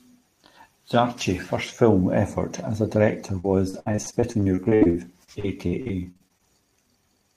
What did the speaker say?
Zarchi first film effort as a director was "I Spit on Your Grave" a.k.a.